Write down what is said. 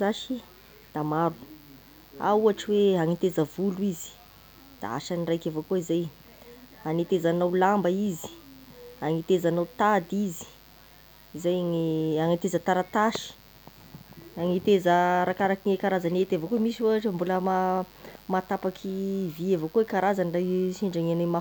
zashy da maro, ao ohatry koe agneteza volo izy da asany raika avao koa izay, agnetezagnao lamba izy, agnetezagnao tady izy, zay gny agneteza taratasy, agneteza arakaraky gne karazagne hety avao koa misy ohatry mbola maha- mahatapaky vy avy akao e karazagny raha sendra gnane